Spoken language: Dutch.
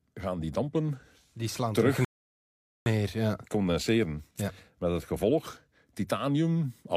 gaan die dampen die slaan terug, neer, ja. condenseren. Ja. Met het gevolg, titanium,